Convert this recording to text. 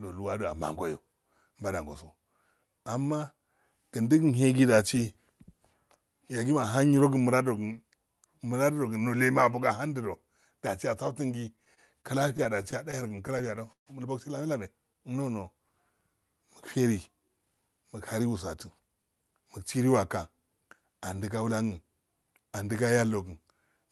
wadi amangoyo mbadongoso amma undighed dasi tagima ahan yirohn muradiroyn muradirogin nolema abo go du dasi assaftin do klafiya dasi atadaye rogin klafiya atadang fiya do bolbogsi musiri waka andigalangin andigali walloyin